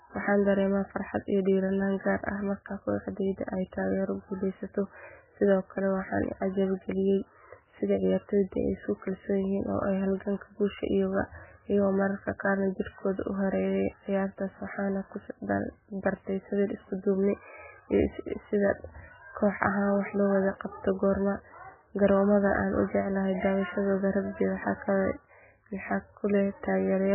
waxaan dareemaa farxad iyo dhiiranaan gaar ah marka kooxdayda aan taageero guulaysato sidoo kale waxaa i cajab galiya sida ciyaartoydu ay isku kalsoon yihiin oo ay ugu halgamaan guusha iyagoo mararka qaar jidhkooda u huraya ciyaartaas waxaan ku bartay sabir isku duubni iyo sida koox ahaan wax loo wada qabto garoomada aan ugu jecelahay daawashada rugby-da waa kuwa leh taageerayaal